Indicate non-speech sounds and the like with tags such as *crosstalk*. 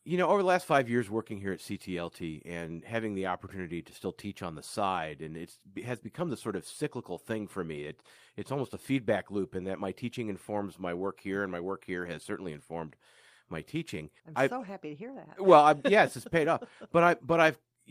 you know over the last five years working here at CTLT and having the opportunity to still teach on the side, and it's it has become the sort of cyclical thing for me. It it's almost a feedback loop in that my teaching informs my work here, and my work here has certainly informed my teaching. I'm i so happy to hear that. well, I'm, *laughs* yes, it's paid off. But I but I've